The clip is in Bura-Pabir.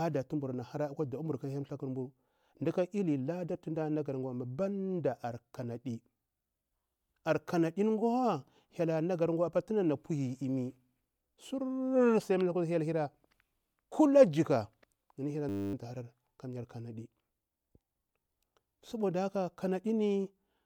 tu mbur na hara da ɓau mbur ka hyel thaku mburu mdaka ili lada amma banda ar kanaɗi, ar kanaɗin gwa hyel ta naga apa tu mda na puyi imi sururu sai mda natu hyel hira kula jika yinni hyel anta harari kanadi saboda haka kanaɗini